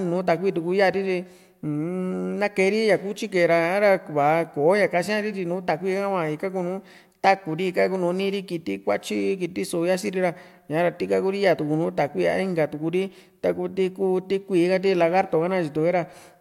nùù takuitu ku yaari ri uu-n nakeri ña ku tyike ra sa´ra va koña kasiari tyi nùù takui yari ika kunu taku ri ika kunu niiri kiti kuatyi kiti só siasiri ra ña´ha ra tika Kuri yaa tuku nùù takui a inka tuku ri taku ti ku ti kuíí ti lagasti na katyiue ra